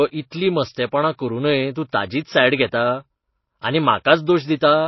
इतली मस्तेपणां करुनूय तूं ताजीच सायड घेता, आनी म्हाकाच दोश दिता.